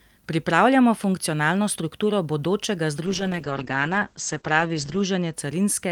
Pripravljamo funkcionalno strukturo bodočega združenega organa, se pravi združenje carinske